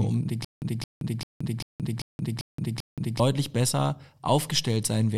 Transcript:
um den deutlich besser aufgestellt sein